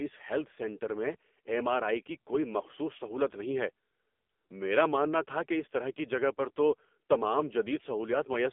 اس health centre میں M R I کی کوئی مخصوص سہولت نہیں ہے۔ میرا ماننا تھا کہ اس طرح کی جگہ پر تو تمام جدید سہولیات میسر